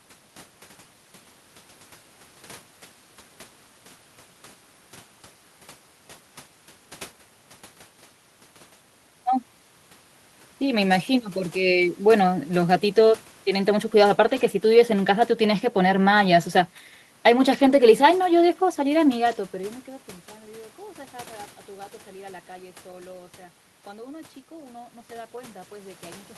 ¿no? Sí, me imagino, porque, bueno, los gatitos tienen que tener mucho cuidado. Aparte que si tú vives en casa, tú tienes que poner mallas, o sea, Hay mucha gente que le dice, ay, no, yo dejo salir a mi gato, pero yo me quedo pensando y digo, ¿cómo vas a dejar a tu a tu gato salir a la calle solo? O sea, cuando uno es chico, uno no se da cuenta, pues, de que hay muchos